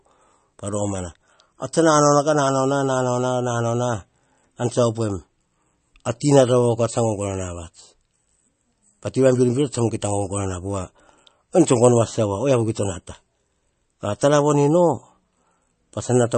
pa romana. Arts tsa na nau na eyian tsa op puem, a ti tsa rova kasene pean ka ro vane. A ti biro biro kia ta akuk or vats o yia tsa gono va sasa wa, ta ra von ino, eyian tsa nata